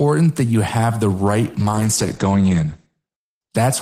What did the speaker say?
important that you have the right mindset going in. That's